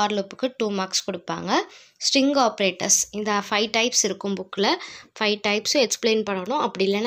ஃபார்லூப்புக்கு two marks கொடுப்பாங்க string operators இந்த five types இருக்கும் புக்கில் ஃபைவ் டைப்ஸும் எக்ஸ்பிளைன் பண்ணணும் அப்படி இல்லைன்னா